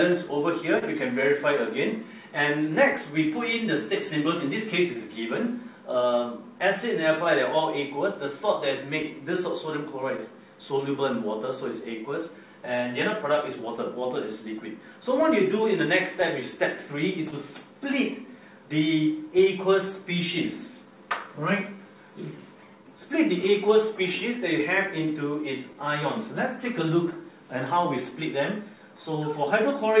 balanced over here, you can verify again. And next, we put in the state symbols, in this case it's given, um, acid and alkali, they're all aqueous. The salt that is made, this salt, sodium chloride, is soluble in water, so it's aqueous. And the other product is water. Water is liquid. So what you do in the next step, which is step 3, is to split the aqueous species. Alright? Split the aqueous species that you have into its ions. Let's take a look at how we split them. So for hydrochloric